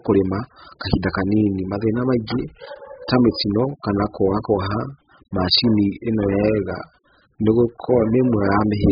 kũrĩma kahinda kanini. Mathĩna maingĩ ta mĩtino kana kũagakuoha macini ĩno wega, nĩ gũkorwo nĩ ĩmwe ya mĩhinga